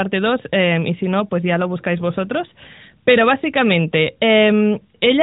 parte 2 em, y si no, pues ya lo buscáis vosotros. Pero básicamente, ella